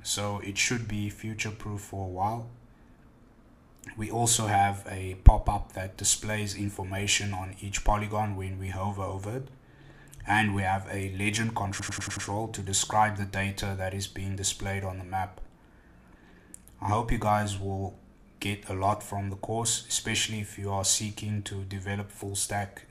so it should be future-proof for a while. We also have a pop-up that displays information on each polygon when we hover over it. And we have a legend control to describe the data that is being displayed on the map. I hope you guys will get a lot from the course, especially if you are seeking to develop full stack